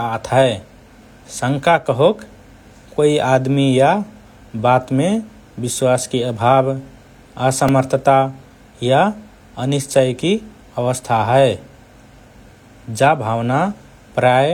आत हए । शङ्का कहोक कोइ आदमि या बात मे विश्वासकि अभाव, असमर्थता, या अनिश्चयकि अवस्था हए । जा भावना प्रायः